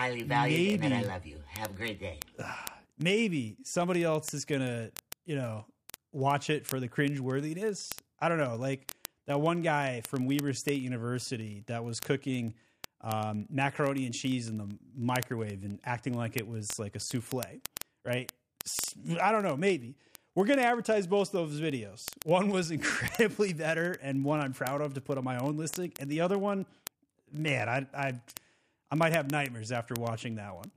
highly valued maybe, and that I love you. Have a great day. Maybe somebody else is going to, you know, watch it for the cringe worthiness. I don't know. Like that one guy from Weber State University that was cooking um, macaroni and cheese in the microwave and acting like it was like a souffle, right? I don't know, maybe. We're going to advertise both of those videos. One was incredibly better and one I'm proud of to put on my own listing. And the other one, man, I, I I might have nightmares after watching that one.